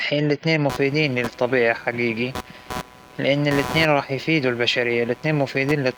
العمل الجماعى, موش كل فرد ماشى لحاله لا عمل جماعى, إنتاجية محترمة آخر اليوم، منظمين لأبعد حد ياخى